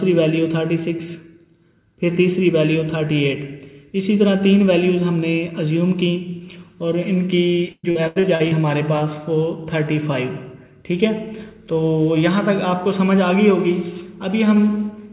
value thirty six फिर तीसरी value thirty eight इसी तरह तीन वैल्यूज़ हमने अज्यूम की और इनकी जो एवरेज आई हमारे पास वो थर्टी फाइव ठीक है तो यहाँ तक आपको समझ आ गई होगी अभी हम